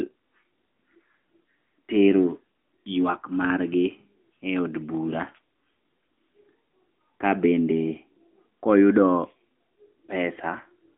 tero yuak margi e od bura, kabende koyudo pesa